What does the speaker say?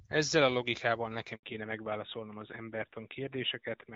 Ezzel a logikával nekem kéne megválaszolnom az embertan kérdéseket, mert